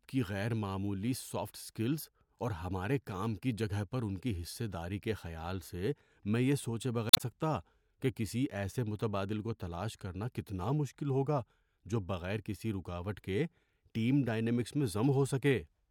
کی غیر معمولی سافٹ اسکلز اور ہمارے کام کی جگہ پر ان کی حصہ داری کے خیال سے میں یہ سوچے بغیر سکتا کہ کسی ایسے متبادل کو تلاش کرنا کتنا مشکل ہوگا جو بغیر کسی رکاوٹ کے ٹیم ڈائنیمکس میں ضم ہو سکے۔